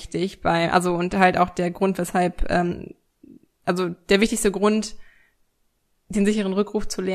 wichtig bei, also und halt auch der Grund, weshalb, ähm, also der wichtigste Grund, den sicheren Rückruf zu